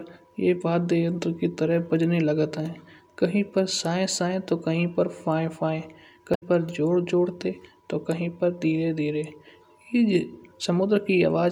या वाध यंत्र की तरह बजने लगत है। कहीं पर साये-साये। तो कहीं फई-फई। पर जोर जोरेट तो कहीं पर धीरे-धीरे। ई समुद्र की आवाज़